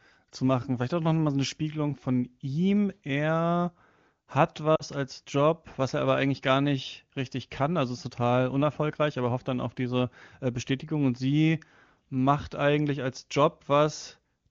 zu machen. Vielleicht auch noch mal so eine Spiegelung von ihm. Er hat was als Job, was er aber eigentlich gar nicht richtig kann, also ist total unerfolgreich, aber hofft dann auf diese äh, Bestätigung und sie macht eigentlich als Job was,